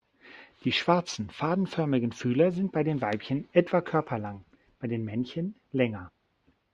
Die schwarzen, fadenförmigen Fühler sind bei den Weibchen etwa körperlang, bei den Männchen länger.